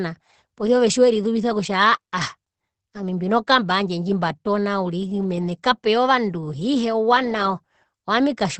posia ove tjiwerizuvisa kutja aahaa ami mbino kamba yandje ndjimbatona uriri mene kapeya ovandu hihewa nao owami